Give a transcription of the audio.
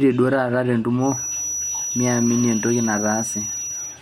duo taata te ntumo miamini entoki nataase